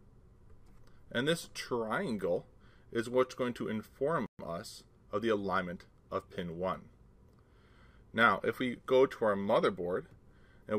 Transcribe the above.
And this triangle is what's going to inform us of the alignment of pin 1. Now, if we go to our motherboard and